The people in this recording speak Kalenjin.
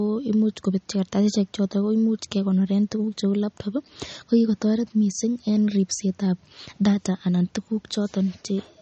imuch kobetyo kartasishek, kebaishen tukuk cheu laptop kokikotoreb mising eng ripsetab data ak tukuk choton